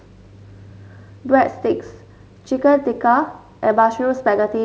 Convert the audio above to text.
Breadsticks Chicken Tikka and Mushroom Spaghetti